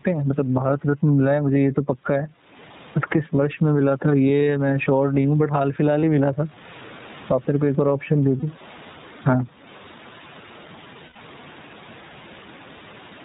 हैं मतलब भारत रत्न मिला है मुझे ये तो पक्का है बट किस वर्ष में मिला था ये मैं श्योर नहीं हूँ बट हाल फिलहाल ही मिला था तो आप मेरे को एक बार ऑप्शन दे दो हाँ